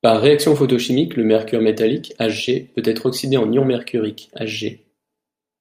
Par réaction photochimique, le mercure métallique, Hg, peut être oxydé en ion mercurique, Hg.